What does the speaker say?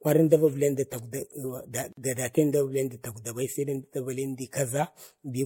kwari əmdo va bəlaidu takwda, ga daten əmda va bəludu takwda bau, saidai əmdi ta bali kaʒa, bi